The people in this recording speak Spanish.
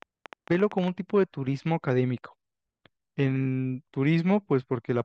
pero como un tipo de turismo académico. En turismo, pues porque la